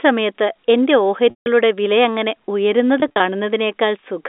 സമയത്ത് എന്‍റെ ഓഹരികളുടെ വിലയങ്ങനെ ഉയരുന്നതു കാണുന്നതിനേക്കാൾ സുഖം,